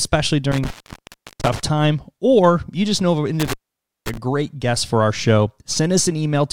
especially during time, or you just know of an individual great guest for our show, send us an email